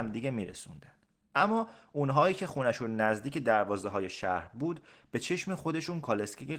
همدیگه میرسوندن اما اونهایی که خونشون نزدیک دروازه های شهر بود به چشم خودشون کالسکه